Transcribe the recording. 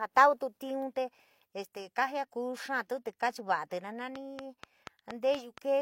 jaa tauutu tiun te este kajiakuu xaatí te kachiva'atí te na nanii a nteyuu keetí